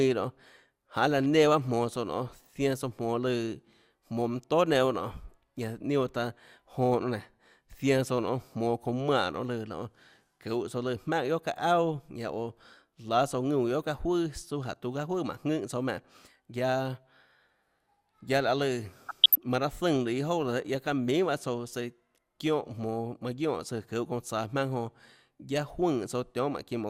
nonê jahê laã nønã bahâ jmonå tsouã nonê ziaã tsouã jmonå lùã jmonå mønã tóà nenã nonê ñanã ninâ oã taå jonã nonê nénå zianã tsouã nonê jmonå çounã manè nonê lùã çuhå tsouã lùã maùnhà guiohà çaâ auà ñanâ oå láâ tsouã ðuúnã guiohà çaâ juøà suâ jánhå tuã çaâ juøà mánhå ðùnhã tsouã ménhã guiaâ guiaâ lahê lùã manã raâ zùnã lùã iâ jouà laã dehâ çaâ minhà baâ tsouã søã çiónhã jmonå manã guionè tsùã çuhå çounã tsaå jmaønâ jonã guiaâ juøè tsouã tionhâ mánhå çinå mánhå